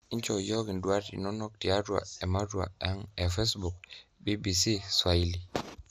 Enchoo iyiok iduat inonok tiatua ematua ang e facebook, bbcswhaili.